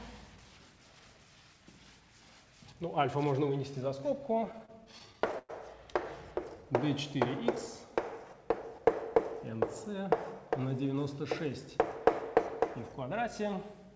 Ну, альфа можно вынести за скобку. D4X MC на 96 и в квадрате